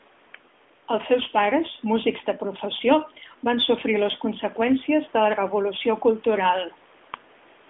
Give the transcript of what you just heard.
Els seus pares, músics de professió van sofrir les conseqüències de la Revolució Cultural.